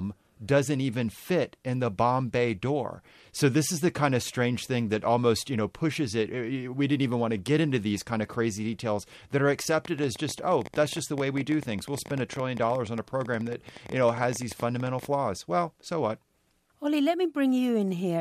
doesn't even fit in the bomb bay door. So this is the kind of strange thing that almost, you know, pushes it. Uh, we didn't even want to get into these kind of crazy details that are accepted as just, oh, that's just the way we do things. We'll spend a trillion dollars on a program that, you know, has these fundamental flaws. Well, so what? Ollie, let me bring you in here